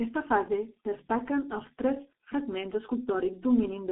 aquesta fase destaquen els tres fragments escultòrics d'un mínim de